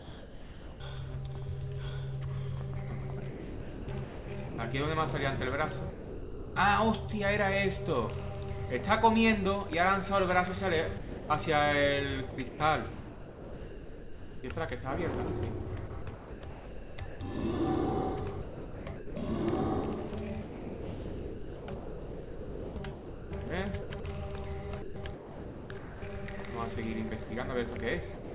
Aquí es donde más salía ante el brazo. Ah, hostia, era esto. Está comiendo y ha lanzado el brazo hacia el, cristal. Y espera, que está abierta, ¿no? Vamos a seguir investigando a ver esto qué es.